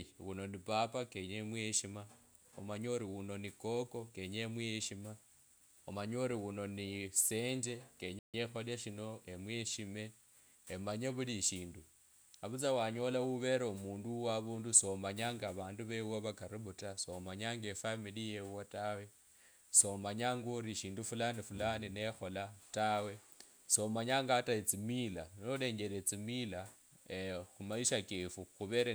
wuno ni baba kenye emwe heshima umanye ori wino ni senje kenye ekhole shino eweshime, emanye vuli eshindu navutsa wanyola uvele omundu wuavundu somanyanga avandu veuwo va karibu taa somanyanga efamili yeuwo tawe, somanyanga ori shindu fulani fulani nekhola tawe somanyanga hata etsimila nolengele etsimila khumaisha kefu khuvele